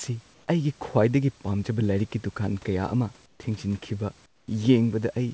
ꯑꯁꯤ ꯑꯩꯒꯤ ꯈ꯭ꯋꯥꯏꯗꯒꯤ ꯄꯥꯝꯖꯕ ꯂꯥꯏꯔꯤꯛꯀꯤ ꯗꯨꯀꯥꯟ ꯀꯌꯥ ꯑꯃ ꯊꯤꯡꯖꯤꯟꯈꯤꯕ ꯌꯦꯡꯕꯗ ꯑꯩ